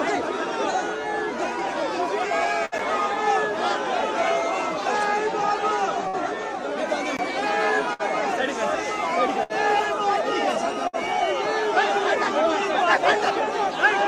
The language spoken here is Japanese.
Bring the ball!